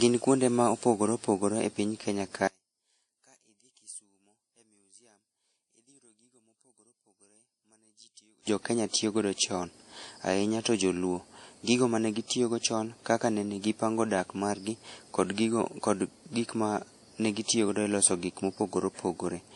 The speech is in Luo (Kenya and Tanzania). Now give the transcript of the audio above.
Gin kuonde ma opogore opogore e piny Kenya kae. Ka idhi kisumo, e museum, idhi yudo gigo mopogore opogore mane ji tiyo jo kenya tiyo godo chon, ahinya to joluo. Gigo mane gitiyo go chon kaka negipango dak margi kog gigo kod gik mane gitiyogodo loso gik mopogore opogore.